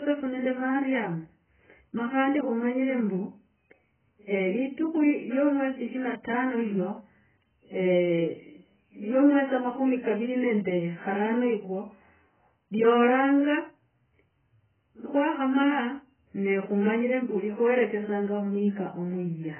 chosefu nende Mariamu. Ma khandi khumanyire mbu, litukhu iyo omwesi ishirini na tano yilyo eeh iyo omwesi amakumi kaviri nende kharano yokwo, diyolanga, khwakhamala ne khumanyire mbu likherekesanga omwika omuyha.